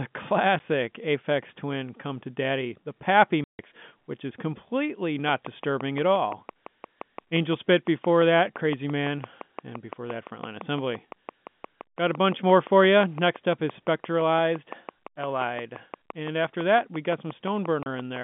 the classic Aphex Twin Come to Daddy, the Pappy mix, which is completely not disturbing at all. Angel Spit before that, Crazy Man, and before that, Frontline Assembly. Got a bunch more for you. Next up is Spectralized, Allied. And after that, we got some Stoneburner in